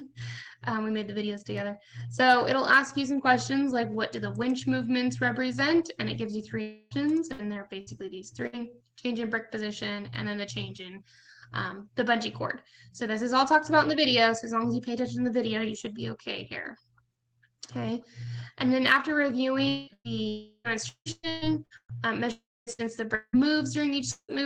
um, we made the videos together. So it'll ask you some questions like what do the winch movements represent? And it gives you three options, and they're basically these three. Change in brick position, and then the change in um, the bungee cord. So this is all talked about in the video, so as long as you pay attention to the video, you should be okay here. Okay, and then after reviewing the demonstration, um, measure distance the brick moves during each slip